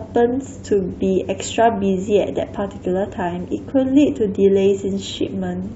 happens to be extra busy at that particular time it could lead to delays in shipment